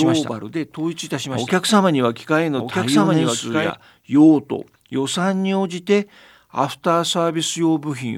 ローバルで統一いたしましたお客様には機械への耐用年数や用途予算に応じてアフターサービス用部品